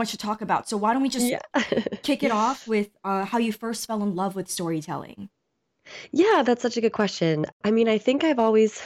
much to talk about so why don't we just yeah. kick it off with uh, how you first fell in love with storytelling yeah that's such a good question i mean i think i've always